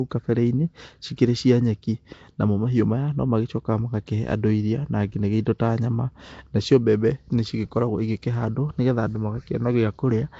kabere-inĩ cikĩrĩ cia nyeki, namo mahiũ mayo nĩmacokaga magakahe andũ irio na nginyagia indo ta nyama, nacio mbembe nĩcigĩkoragwo igĩkĩhandwo nĩgetha andũ magakĩona gĩakũrĩa,